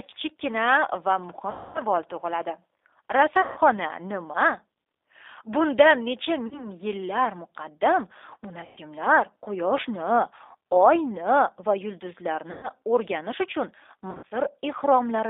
kichikkina va muhim savol tug'iladi rasadxona nima bundan necha yillar muqaddam munajjimlar quyoshni oyni va yulduzlarni o'rganish uchun Misr ehromlaridan,